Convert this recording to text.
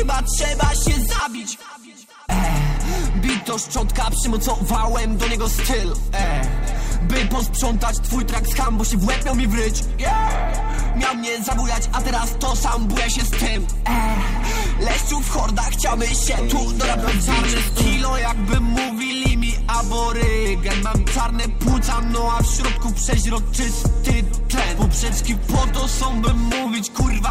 chyba trzeba się zabić eh, Bito szczotka przymocowałem do niego styl Ech. By posprzątać twój track z ham, bo się w łeb miał mi wryć yeah. Miał mnie zabujać, a teraz to sam buja się z tym eh, Zbliżamy się tu do rap czarny Stilo jakby mówili mi aborygen Mam czarne płuca, no a w środku przeźroczysty tlen Poprzeczki po to są by mówić, kurwa